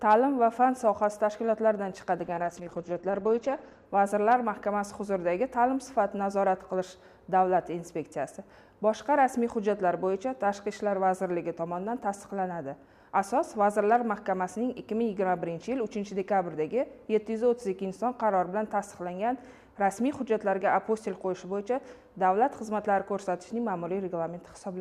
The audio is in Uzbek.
ta'lim va fan sohasi tashkilotlaridan chiqadigan rasmiy hujjatlar bo'yicha vazirlar mahkamasi huzuridagi ta'lim sifatini nazorat qilish davlat inspeksiyasi boshqa rasmiy hujjatlar bo'yicha tashqi ishlar vazirligi tomonidan tasdiqlanadi asos vazirlar mahkamasining 2021 yil 3 dekabrdagi 732 son qarori bilan tasdiqlangan rasmiy hujjatlarga apostil qo'yish bo'yicha davlat xizmatlari ko'rsatishning ma'muriy reglamenti